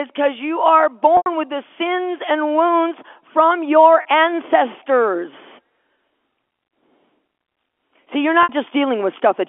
because you are born with the sins and wounds from your ancestors. See, you're not just dealing with stuff that